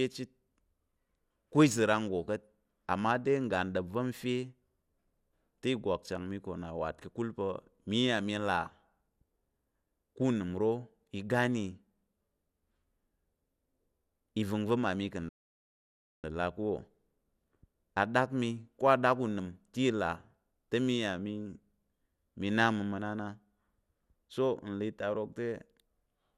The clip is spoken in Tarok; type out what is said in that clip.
chit ko nza̱ nranggo nggo ka̱t amma de ngga nɗap va̱ n fe te ìgwak chang mi ko na wat ka̱kul pa̱ mi iya mi là ká̱ unəm uro igani ivəngva mmami ka̱ nlà ká̱ wó aɗak mi ko aɗak unəm te iya i là mi na aməma̱n á na so nlà itatok